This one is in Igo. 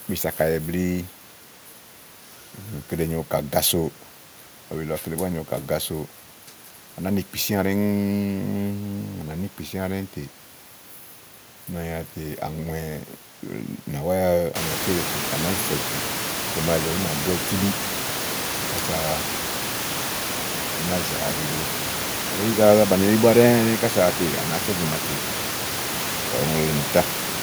bisòo ákawɛ blíí èlè kile nyòo ka à gaso, ɔwi lɔ kele búá nyòo ka à gaso, á nàáa ni kpìsíà ɖɛ́ŋú ù, à nà ní kpìsíà ɖɛ́ŋúútè ka à yatè àŋùɛ̀ nà wáwɛ ɔŋɔtì èle tè à nàá yi fɛ̀ɛ tè ìgbè màawu èle ú nà búwɛ tíbí kása ú náa zì a gegle kayi à gagla bàni elí búá ɖɛ́ɛ́ tè à nàá fía ìgbè màa tè ɔ̀ŋlɔ lɔ nà tá.